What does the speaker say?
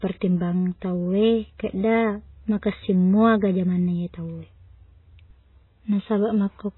napertimbang tau e kedda makessing muaga jamanna iye tau e nasabaq makkukku